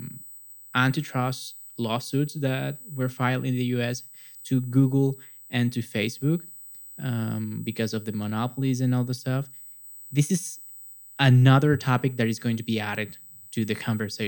antitrust lawsuits that were filed in the US to Google and to Facebook um, because of the monopolies and all the stuff. This is another topic that is going to be added to the conversation.